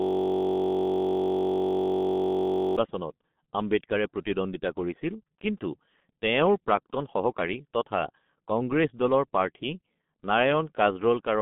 নিৰ্বাচনত আম্বেদকাৰে প্ৰতিদ্বন্দ্বিতা কৰিছিল কিন্তু তেওঁৰ প্ৰাক্তন সহকাৰী তথা কংগ্ৰেছ দলৰ প্ৰাৰ্থী নাৰায়ণ কাজৰলকাৰৰ